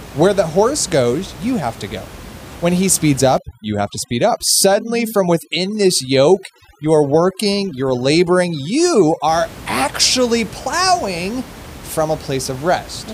Where the horse goes, you have to go. When he speeds up, you have to speed up. Suddenly, mm-hmm. from within this yoke, you are working, you're laboring, you are actually plowing from a place of rest. Yep.